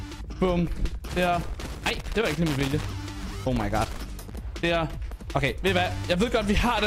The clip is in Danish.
Bum. Der. Ej, det var ikke lige med vilje. Oh my god. Der. Okay, ved I hvad? Jeg ved godt, vi har